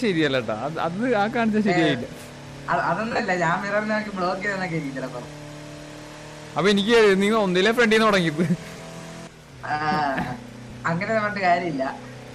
ശരിയല്ല കേട്ടാ അത് ആ കാണിച്ച ശരിയായില്ല അതൊന്നുമല്ല ഞാൻ മിററിനെ ബ്ലോക്ക് ചെയ്തെന്നൊക്കെ ഇരിക്കും ചിലപ്പോ അപ്പൊ എനിക്ക് നീ ഒന്നിലെ ഫ്രണ്ടിന്ന് തുടങ്ങി അങ്ങനെ പറഞ്ഞിട്ട് കാര്യമില്ല